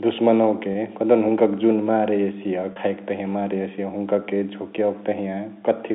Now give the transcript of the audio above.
दुश्मनवाके कहदेउ न हुन्का जुन मारे एसिअ, खाएके तहिया मारे एसिअ हुन्का के झुक्याओके तंहिया कथी